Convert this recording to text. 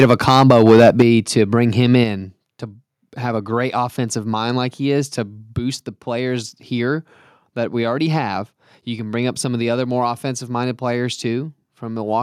of a combo would that be to bring him in to have a great offensive mind like he is to boost the players here that we already have? You can bring up some of the other more offensive minded players too from Milwaukee.